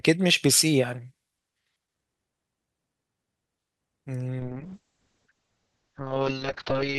أكيد مش بي سي يعني مم، أقول لك طيب